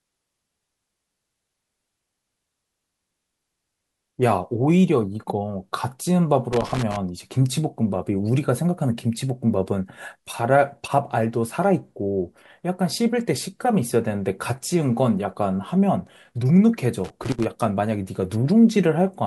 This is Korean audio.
야, 오히려 이거 갓 지은 밥으로 하면 이제 김치볶음밥이 우리가 생각하는 김치볶음밥은 발, 밥 알도 살아있고 약간 씹을 때 식감이 있어야 되는데 갓 지은 건 약간 하면 눅눅해져. 그리고 약간 만약에 네가 누룽지를 할 거